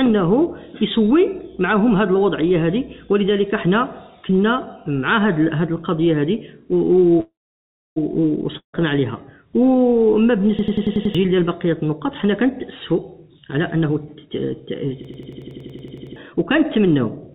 انه يسوي معهم هذه الوضعيه هذه ولذلك حنا كنا مع هذه القضيه هذه وصدقنا عليها واما بالنسبه للتاجيل ديال بقيه النقاط حنا كنتاسفوا على انه وكنتمناو